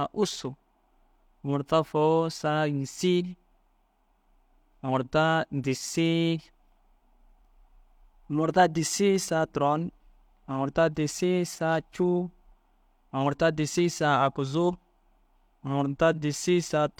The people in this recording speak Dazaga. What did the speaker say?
ûssu, murta, fôu, saa, yîssi, murta, dissi. Murta, dissi, saa, turon, murta, dissi, saa, cûu, murta, dissi, saa, aguzuu, murta, dissi, saa,